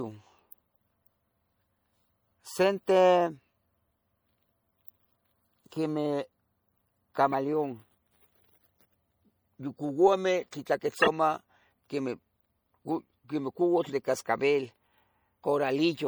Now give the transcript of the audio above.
senteh quemeh camalión, u couameh tli tlaquetzumah, quemeh cu, couatl de cascabel, coralillo,